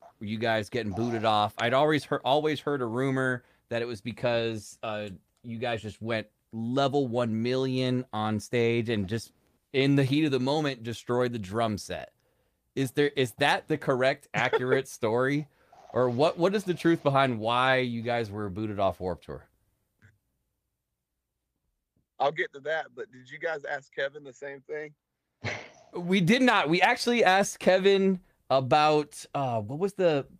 you guys getting booted off. I'd always heard always heard a rumor that it was because uh, you guys just went level one million on stage and just in the heat of the moment destroyed the drum set. Is there is that the correct accurate story? or what what is the truth behind why you guys were booted off Warped Tour? I'll get to that, but did you guys ask Kevin the same thing? We did not. We actually asked Kevin about uh, what was the